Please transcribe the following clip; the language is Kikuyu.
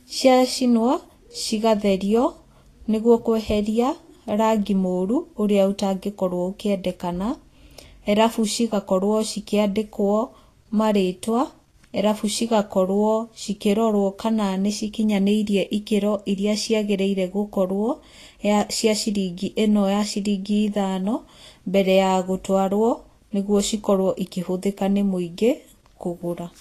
Ciacinwo, cigatherio nĩguo kweheria rangi mũũru ũrĩa ũtangĩkorwo ũkĩendekana, arabu cigakorwo cikĩandĩkwo marĩtwa, arabu cigakorwo ikĩrorwo kana nĩ cikinyanĩirie ikĩro iria ciagĩrĩire gũkorwo cia ciringi ĩno ya ciringi ithano mbere ya gũtwarwo, nĩguo cikorwo ikĩhũthĩka nĩ mũingĩ kũgũra.